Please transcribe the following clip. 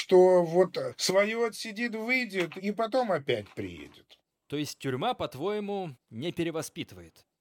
что вот свое отсидит, выйдет и потом опять приедет. То есть тюрьма, по-твоему, не перевоспитывает?